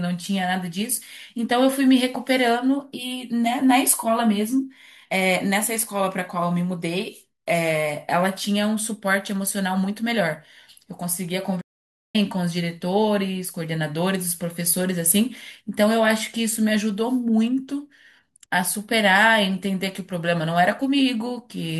não tinha nada disso. Então eu fui me recuperando e né, na escola mesmo, é, nessa escola para qual eu me mudei, é, ela tinha um suporte emocional muito melhor. Eu conseguia conversar bem com os diretores, coordenadores, os professores, assim. Então eu acho que isso me ajudou muito a superar, entender que o problema não era comigo, que